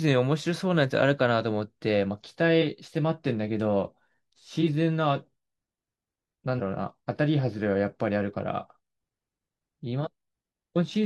ズン面白そうなやつあるかなと思って、まあ期待して待ってんだけど、シーズンの、なろうな、当たり外れはやっぱりあるから、今、今シ